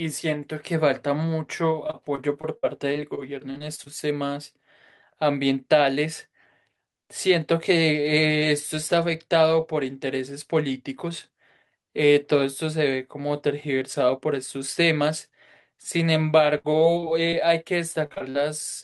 siento que falta mucho apoyo por parte del gobierno en estos temas ambientales. Siento que eh, esto está afectado por intereses políticos. eh, todo esto se ve como tergiversado por estos temas. Sin embargo, eh, hay que destacar las,